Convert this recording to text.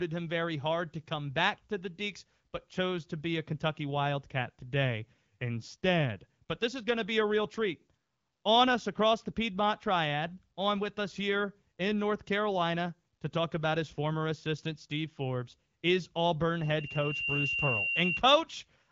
him very hard to come back to the Deeks, but chose to be a Kentucky Wildcat today instead. But this is going to be a real treat. On us across the Piedmont Triad, on with us here in North Carolina to talk about his former assistant, Steve Forbes, is Auburn head coach Bruce Pearl. And, coach,